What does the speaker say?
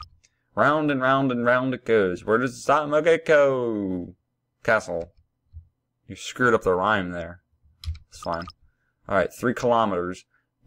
Round and round and round it goes. Where does it stop, go! Castle. You screwed up the rhyme there. It's fine. Alright, three kilometers.